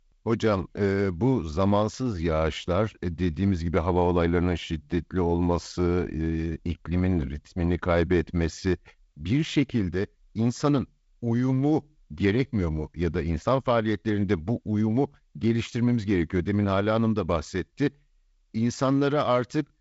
Hocam e, bu zamansız yağışlar e, dediğimiz gibi hava olaylarının şiddetli olması, e, iklimin ritmini kaybetmesi bir şekilde insanın uyumu gerekmiyor mu ya da insan faaliyetlerinde bu uyumu geliştirmemiz gerekiyor. Demin Hale Hanım da bahsetti. İnsanlara artık